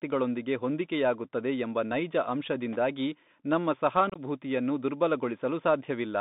ಹಿತಾಸಕ್ತಿಗಳೊಂದಿಗೆ ಹೊಂದಿಕೆಯಾಗುತ್ತದೆ ಎಂಬ ನೈಜ ಅಂಶದಿಂದಾಗಿ ನಮ್ಮ ಸಹಾನುಭೂತಿಯನ್ನು ದುರ್ಬಲಗೊಳಿಸಲು ಸಾಧ್ಯವಿಲ್ಲ.